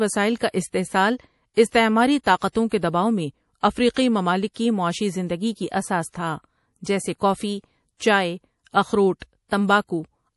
وسائل کا استحصال استعماری طاقتوں کے دباؤ میں افریقی ممالک کی معاشی زندگی کی اساس تھا جیسے کافی ، چائے ، اخروٹ ، تمباکو ،